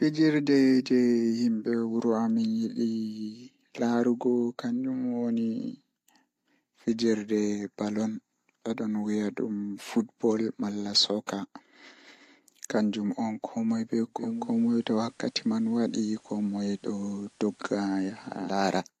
E nder leydi am, ɓe naatnoytaa ndewti mawnde ɗiɗi. Wala waɗi football e basketball. E nder hirsitorde, ɓe naatnoytaa fiyaande ka football tawi ko hoore maɓɓe, basketball o waawataa jangoje kuutorgo.